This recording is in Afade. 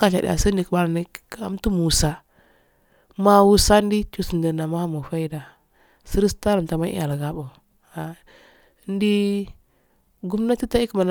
kashadiya sundi kimaniya yabungi yagimaasulardidu kashidiya sundi kimaniyatukamusa mawusandi gusendinda mabamo faida, sirsatidowa ma'iyalu gan'o haa ndi, gunmatido'e laimaniya